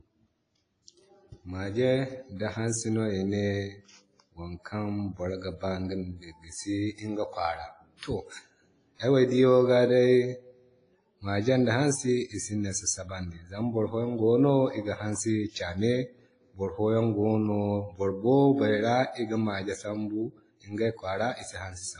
Mage ŋda hansi no ine wokan no boro ga ba iŋga ma gisi iŋga kwara. To ay wo diiyaŋo ra magen da hansi isini sasabandi, zama boro foyaŋ gono iga hansi kyame. Boro foyan gono boro boobo ra iga mage sambu isi hansi